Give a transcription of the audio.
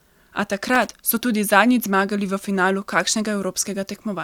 A takrat so tudi zadnjič zmagali v finalu kakšnega evropskega tekmovanja.